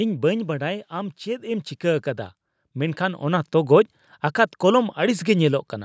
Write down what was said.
ᱤᱧ ᱵᱟᱹᱧ ᱵᱟᱰᱟᱭ ᱟᱢ ᱪᱮᱫ ᱮᱢ ᱪᱤᱠᱟᱹ ᱟᱠᱟᱫᱟ ᱢᱮᱱᱠᱷᱟᱱ ᱚᱱᱟ ᱛᱚᱜᱚᱡ ᱟᱠᱟᱫ ᱠᱚᱞᱚᱢ ᱟᱹᱲᱤᱥ ᱜᱮ ᱧᱮᱞᱚᱜ ᱠᱟᱱᱟ ᱾